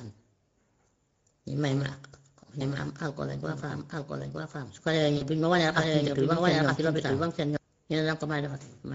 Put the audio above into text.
bi ñu may ma ñu xam alkol lañ koy wax xaw ma, su ko defee ñoom bu ñu ma wenee raxas bu njëkk bi ba mu set ñoom ci lópitaal bi, ñu ne danga ko mën a defal sa bopp ma